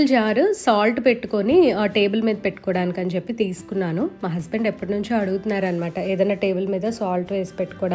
jar salt పెట్టుకొని ఆ table మీద పెట్టుకోవడానికి అని చెప్పి తీసుకున్నాను మా హస్బెండ్ ఎప్పటి నుంచో అడుగుతున్నారనమాట ఏదైనా టేబుల్ మీద సాల్ట్ వేసి పెట్టుకోవడానికి